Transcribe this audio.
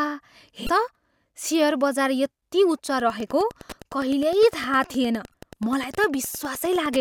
त, सेयर बजार यति उच्च रहेको कहिल्यै थाहा थिएन। मलाई त विश्वासै लागेको